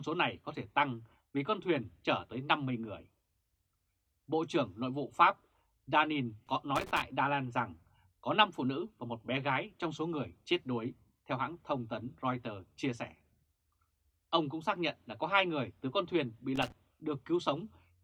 số này có thể tăng vì con thuyền chở tới 50 người. Bộ trưởng Nội vụ Pháp Danin có nói tại Đà Lan rằng có 5 phụ nữ và một bé gái trong số người chết đuối, theo hãng thông tấn Reuters chia sẻ. Ông cũng xác nhận là có hai người từ con thuyền bị lật được cứu sống